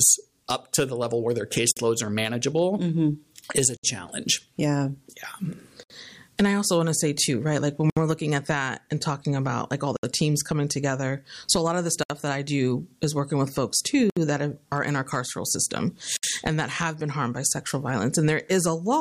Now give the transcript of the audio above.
up to the level where their caseloads are manageable mm-hmm. is a challenge. Yeah. Yeah. And I also want to say too, right? Like when we're looking at that and talking about like all the teams coming together. So a lot of the stuff that I do is working with folks too that are in our carceral system and that have been harmed by sexual violence. And there is a